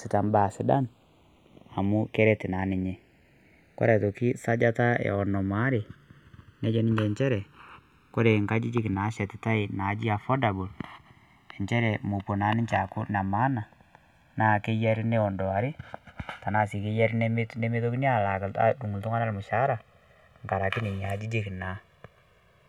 mbaa sidaan amu keret naa ninye. Kore aitoki sajata e onoom oare nejoo ninye ncheere kore nkaajijik naashetitai najii affordable nchere mopoo naa ninche aaku ne maana naa keiyaari neondoaki tana sii keiyaari nemeitokini alaak aadung' ltung'ana mushaara ng'araki nenia ajijik naa.